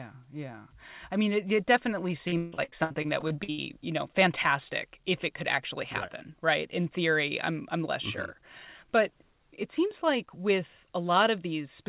yeah i mean it, it, definitely seems like something that would be you know fantastic if it could actually happen right, right? in theory i'm i'm less mm-hmm. sure but it seems like with a lot of these